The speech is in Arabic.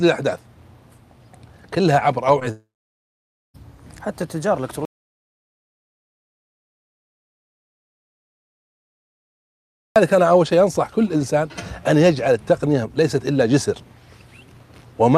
الاحداث كلها عبر اوعيه حتى التجاره الالكترونيه لذلك انا اول شيء انصح كل انسان ان يجعل التقنيه ليست الا جسر